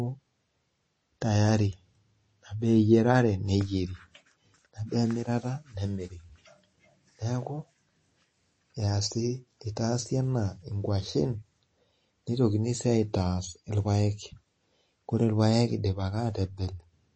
tayari aba eyiarare neyieri ebaa emirata nemiri neeku eyasi itaasi ena inkuashen nitokini sii aitaas ilpayek kore ilpayek idipaki atebel